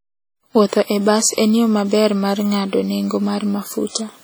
Wuotho e bas en yo maber mar ng'ado nengo mar mafuta.